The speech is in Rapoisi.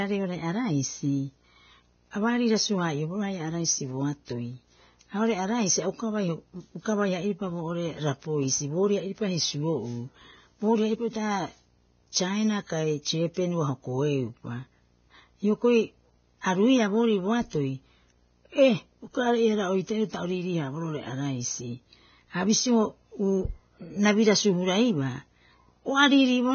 oirarei oo'ore araisi, a baari rasu- hara'ioboroo haia boatoi ha oo'ore araisi auka uka bai ha iripa boo'ore Rapoisi. Booriha iripa hisuo'uu. Boriha'iripa utaha'a Saina kai Siapari au hokoeupa hiokoi a ruiia borii boatoi, e! Uka are'ei- hara oitairo ta o riirii- haaboroo oo'ore oraisi. Ha bisio u rabi rasu huraibaa, o ariiriibohara